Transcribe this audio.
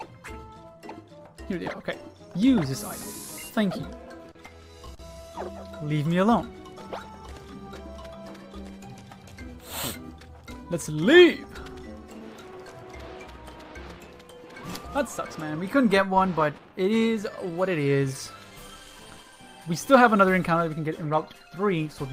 Here they are, okay. Use this item. Thank you. Leave me alone. Let's leave! That sucks, man. We couldn't get one, but it is what it is. We still have another encounter we can get in Route 3, so